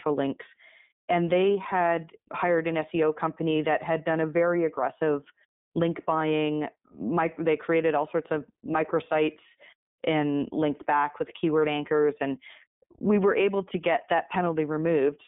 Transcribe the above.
links. And they had hired an SEO company that had done a very aggressive link buying. they created all sorts of microsites and linked back with keyword anchors. And we were able to get that penalty removed.